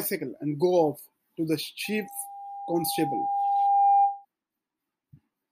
bicycle and go off to the Chief Constable.